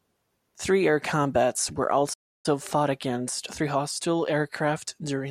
Three air combats were also fought against three hostile aircraft during